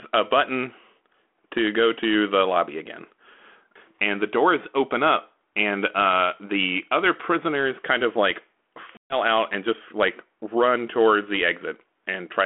a button to go to the lobby again, and the doors open up and uh, the other prisoners kind of like file out and just like run towards the exit and try